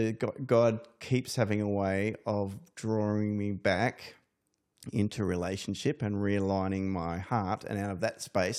God keeps having a way of drawing me back into relationship and realigning my heart, and out of that space,